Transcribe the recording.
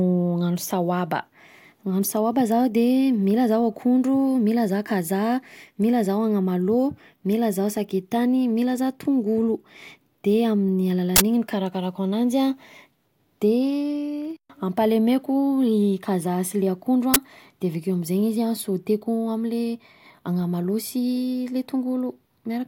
hagnano saoaba: hagnano saoaba za de: mila zaho akondro, mila zaho kazaha, mia zaho anamalao, mila zaho sakaitany, mila zaho tongolo, de amin'ny alalan'iny no hikarakarako ananjy an, de ampalemeko ny kazaha sy le akondro an, de avekeo am'zegny izy an sôteko amle anamalao sy le tongolo miaraka